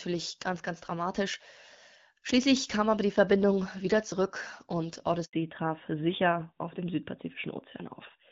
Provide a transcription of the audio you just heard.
natürlich ganz, ganz dramatisch. Schließlich kam aber die Verbindung wieder zurück und Odyssey traf sicher auf dem südpazifischen Ozean auf.